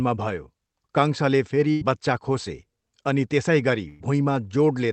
भयो, कंशले फेरि बच्चा खोसे अनि त्यसैगरी भुइँमा जोडले